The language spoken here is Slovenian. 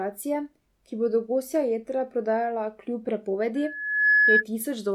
restavracije, ki bodo gosja jetra prodajala kljub prepovedi, je tisoč